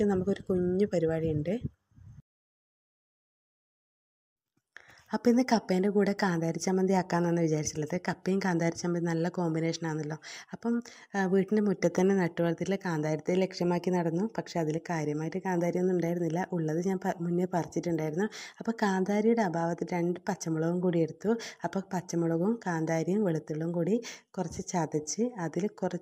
നമുക്കൊരു കുഞ്ഞു പരിപാടിയുണ്ട് അപ്പോൾ ഇന്ന് കപ്പേൻ്റെ കൂടെ കാന്താരി ചമ്മന്തി ആക്കാമെന്നാണ് വിചാരിച്ചിട്ടുള്ളത് കപ്പയും കാന്താരി ചമ്മന്തി നല്ല കോമ്പിനേഷൻ ആണല്ലോ അപ്പം വീട്ടിൻ്റെ മുറ്റത്ത് തന്നെ നട്ടുവളർത്തിയിട്ടുള്ള കാന്താരത്തെ ലക്ഷ്യമാക്കി നടന്നു പക്ഷേ അതിൽ കാര്യമായിട്ട് കാന്താരിയൊന്നും ഉണ്ടായിരുന്നില്ല ഉള്ളത് ഞാൻ മുന്നേ പറിച്ചിട്ടുണ്ടായിരുന്നു അപ്പോൾ കാന്താരിയുടെ അഭാവത്തിൽ രണ്ട് പച്ചമുളകും കൂടി എടുത്തു അപ്പോൾ പച്ചമുളകും കാന്താരിയും വെളുത്തുള്ളും കൂടി കുറച്ച് ചതച്ച് അതിൽ കുറച്ച്